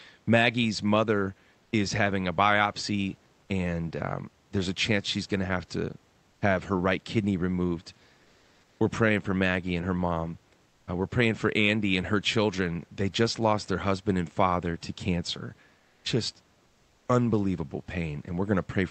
Maggie's mother is having a biopsy, and um, there's a chance she's going to have to have her right kidney removed. We're praying for Maggie and her mom. Uh, we're praying for Andy and her children. They just lost their husband and father to cancer. Just unbelievable pain. And we're going to pray for